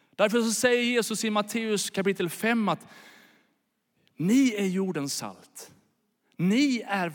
Därför så säger Jesus i Matteus kapitel 5 att ni är jordens salt. Ni är